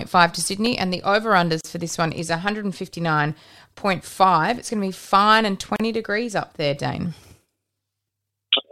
to Sydney, and the over unders for this one is 159.5. It's going to be fine and 20 degrees up there, Dane.